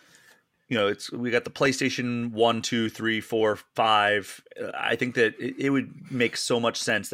you know, it's we got the PlayStation one, two, three, four, five. Uh, I think that it, it would make so much sense